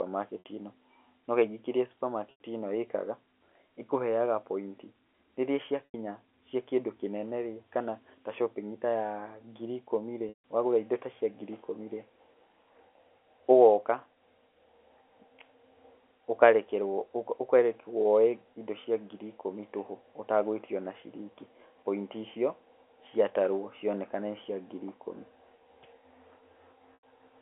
supermarket ĩno. No kaingĩ kĩrĩa supermarket ĩno ĩkaga ĩkũheaga point, rĩrĩa ciakinya cia kĩndũ kĩnene kana ta shopping ta ya ngiri ikũmi rĩ, wagũra indo ta cia ngiri ikũmi ri, ũgoka ũkarekwo woe indo cia ngiri ikũmi tũhũ ũtagwĩtio ona ciringi point icio ciatarwo cioneka nĩ cia ngiri ikũmi.